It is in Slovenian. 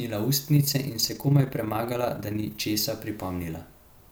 ustnice in se komaj premagala, da ni česa pripomnila.